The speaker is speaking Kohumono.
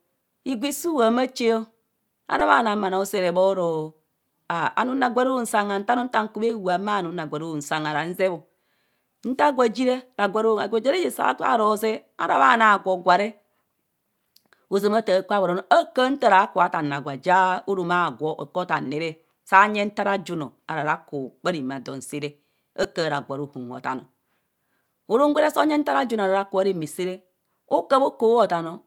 Higwa isu ama cheo arabhana bhano a’usere bhoro a anum san ragwa ro hom san antan ntan kubha ehua mnanum ragwa robom san haranzebho nta gwo ajire ragwa ro hom ragwa ja reje sene asa roseb ara bhana agwo gware ozama atar kwe aworonor akar nta ra tan ragwa ja orom a’gwo oko tane sayen nta rajunor ara rakubhareme adon sere aka ragwa rohom otanor. Orom gwere so yeng nta rajunor ara raku bha reme adon sere okab okoh otanor